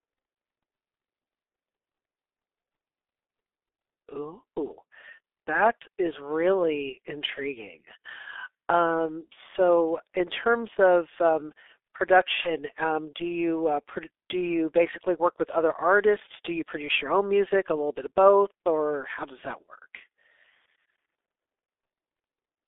ooh, that is really intriguing. Um, so in terms of um, production, um, do you uh, pro do you basically work with other artists? Do you produce your own music, a little bit of both, or how does that work?